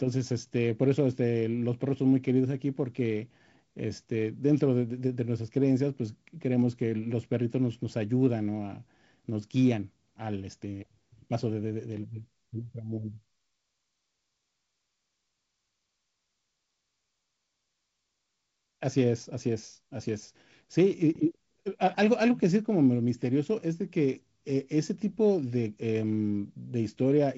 Entonces, este, por eso este, los perros son muy queridos aquí porque este, dentro de, de- de nuestras creencias, pues creemos que los perritos nos, nos ayudan, ¿no? A- nos guían al este, paso de, de- de- del del inframundo. Así es, así es, así es. Sí, y- y, a- algo, algo que sí es como medio misterioso es de que eh, ese tipo de, em, de historia